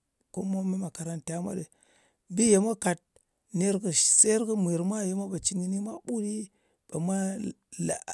ko mwa met makaranta mwa ɗɨ. Bi ye mwa kàt ner kɨ seyer kɨ mwir mwa ye mwa pò cɨn kɨni mwa kɨɓut ɗɨ, ɓe